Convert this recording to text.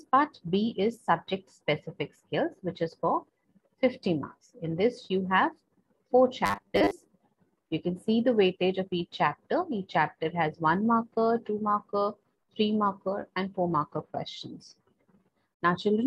part, B is subject-specific skills, which is for 50 marks. In this, you have four chapters. You can see the weightage of each chapter. Each chapter has one marker, two marker, three marker, and four marker questions. Now, children,